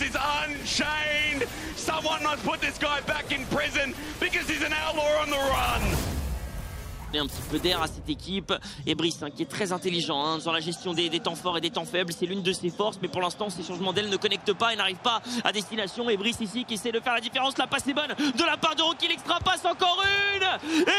is unchained. Someone must put this guy back in prison because he's an outlaw on the run. un petit peu d'air à cette équipe. Et Brice, hein, qui est très intelligent hein, dans la gestion des, des, temps forts et des temps faibles, c'est l'une de ses forces. Mais pour l'instant, ces changements d'aile ne connectent pas et n'arrivent pas à destination. Et Brice ici qui essaie de faire la différence. La passe est bonne de la part de Rocky. L'extra passe encore une. Et